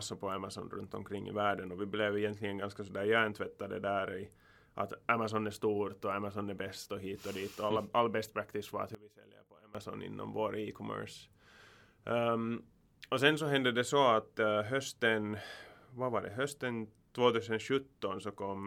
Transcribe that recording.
massor på Amazon runt omkring i världen och vi blev egentligen ganska sådär hjärntvättade där i att Amazon är stort och Amazon är bäst och hit och dit. Och alla, mm. all best practice var att hur vi säljer på Amazon inom vår e-commerce. Um, och sen så hände det så att uh, hösten, vad var det, hösten 2017 så kom,